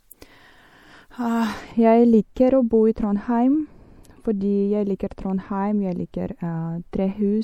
Jeg liker å bo i Trondheim, fordi jeg liker Trondheim, jeg liker trehus.